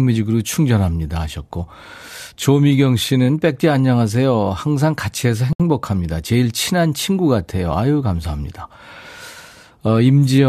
백뮤직으로 충전합니다 하셨고 조미경 씨는 백디 안녕하세요. 항상 같이 해서 행복합니다. 제일 친한 친구 같아요. 아유 감사합니다. 어, 임지영